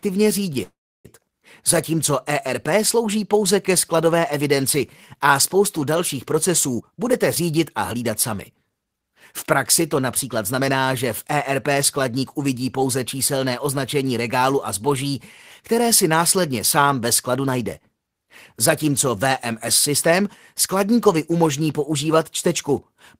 aktivně řídit, zatímco ERP slouží pouze ke skladové evidenci a spoustu dalších procesů budete řídit a hlídat sami. V praxi to například znamená, že v ERP skladník uvidí pouze číselné označení regálu a zboží, které si následně sám ve skladu najde. Zatímco VMS systém skladníkovi umožní používat čtečku,